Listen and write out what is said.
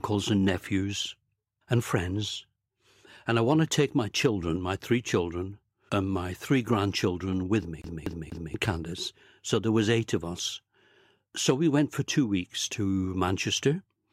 uncles and nephews and friends. And I want to take my children, my three children, and my three grandchildren with me and Candace. So there was eight of us so we went for two weeks to Manchester